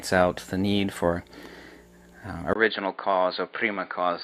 out the need for uh, original cause or prima causa